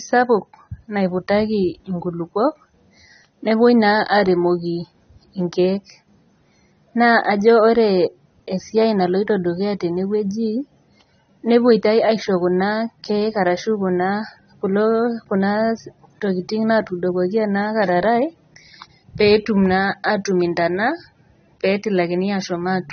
sapuk naiputaki inkulupuok nepuoi naa aremoki inkeek naa ajo ore esiai naloito dukuya tenewueji nepuoitai aisho kuna keek arashu kuna kulo kuna tokiting natudokoki ena kararai peetum naa atum intana petilakini atum ashom atuun